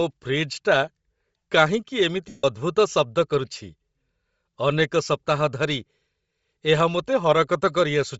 ଫ୍ରିଜ୍‌ଟି କାହିଁକି ଏମିତି ଅଦ୍ଭୁତ ଶବ୍ଦ କରୁଛି ଅନେକ ସପ୍ତାହ ଧରି ଏହା ମୋତେ ହରକତ କରିଆସୁଛି!